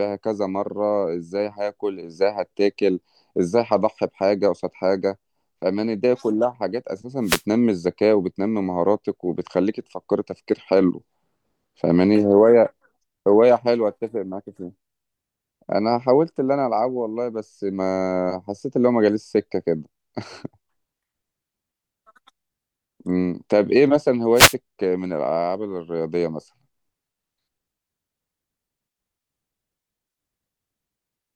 كذا مرة ازاي هاكل ازاي هتاكل ازاي هضحي بحاجة قصاد حاجة فاهماني دي كلها حاجات اساسا بتنمي الذكاء وبتنمي مهاراتك وبتخليك تفكري تفكير حلو فاهماني هواية هواية حلوة اتفق معاك فيها انا حاولت اللي انا العبه والله بس ما حسيت اللي هو ما جاليش سكة كده امم طب ايه مثلا هوايتك من الالعاب الرياضية مثلا